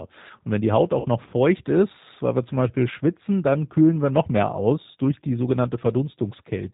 Und wenn die Haut auch noch feucht ist, weil wir zum Beispiel schwitzen, dann kühlen wir noch mehr aus durch die sogenannte Verdunstungskälte.